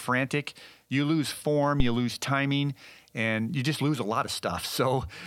frantic, you lose form, you lose timing, and you just lose a lot of stuff. So